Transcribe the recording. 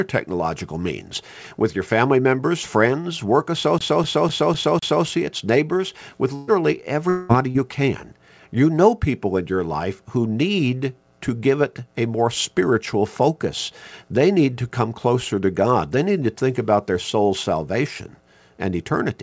technological means, with your family members, friends, work associates, neighbors, with literally everybody you can. You know people in your life who need to give it a more spiritual focus. They need to come closer to God. They need to think about their soul's salvation and eternity